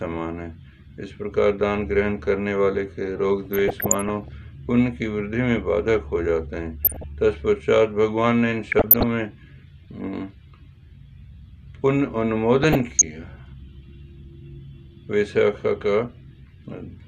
समान है इस प्रकार दान ग्रहण करने वाले के रोग द्वेष मानो पुण्य की वृद्धि में बाधक हो जाते हैं तत्पश्चात भगवान ने इन शब्दों में हम्म, पुण्य अनुमोदन किया वैशाखा का